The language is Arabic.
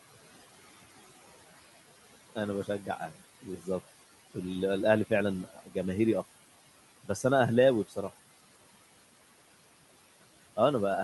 انا بشجع اهلي بالظبط ال- الاهلي فعلا جماهيري اكتر بس انا اهلاوي بصراحه اه انا بقى